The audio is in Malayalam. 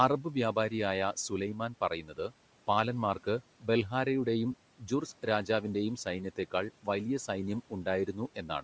അറബ് വ്യാപാരിയായ സുലൈമാൻ പറയുന്നത്, പാലന്മാർക്ക് ബൽഹാരയുടെയും ജുർസ് രാജാവിന്റെയും സൈന്യത്തേക്കാൾ വലിയ സൈന്യം ഉണ്ടായിരുന്നു എന്നാണ്.